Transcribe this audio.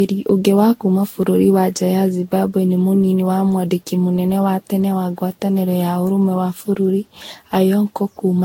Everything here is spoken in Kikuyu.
ũngĩ wa kuma bũrũri wa nja ya Zimbabwe nĩ mũnini wa mwandĩkĩri mũnene wa tene wa ngwatanĩro ya Ũrũmwe wa Mabũrũri, Anyaoku kuuma